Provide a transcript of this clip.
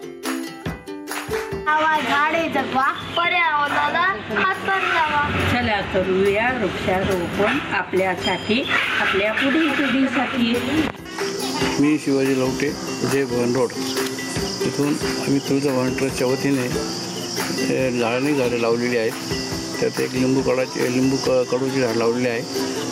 हो करूया वृक्षारोपण आपल्यासाठी आपल्या पुढील पिढीसाठी मी शिवाजी लवटे जय भवन रोड इथून आम्ही तुळजाभवन ट्रस्टच्या वतीने झाडांनी झाडं लावलेली आहेत त्यात एक लिंबू कडाची लिंबू क कडूचे झाड लावलेले आहे